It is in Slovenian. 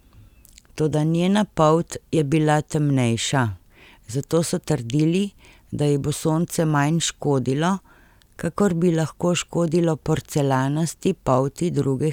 Toda njena polt je bila temnejša, zato so trdili, da ji bo sonce manj škodilo, kakor bi lahko škodilo porcelanasti polti druge